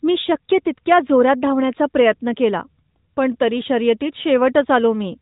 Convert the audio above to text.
मी शक्य तितक्या जोरात धावण्याचा प्रयत्न केला पण तरी शर्यतीत शेवटच आलो मी.